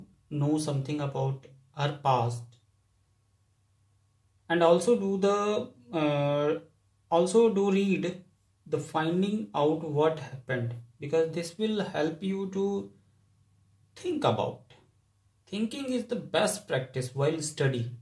know something about her past and also do the uh, also do read the finding out what happened because this will help you to think about thinking is the best practice while study